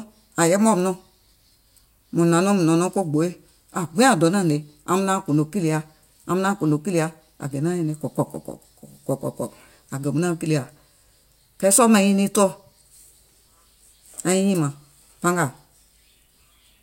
àŋ yɛmɛ̀ùm nɔŋ, àŋ yɛmɛ̀ùm nɔŋ, mùŋ hnàŋ nɔŋ, àŋ yɛmɛ̀ùm nɔŋ, mùŋ hnàŋ nɔŋ mùŋ nɔ̀ŋ nɔŋ ko gbooì, aŋ gbiŋ donȧŋ hnè aum naàŋ kùùnò kìlia, aum naàŋ kùùnò kìlia, àŋ gè nyɛ̀nɛŋ kɔ̀ kɔ̀ kɔ̀ɔ̀, kɔ̀ kɔ̀ kɔ̀, àŋ gèùm naàŋ kìlia, kɛɛ sɔɔ̀ maŋ nyiŋ tɔɔ̀ aiŋ nyìmàŋ pangàà.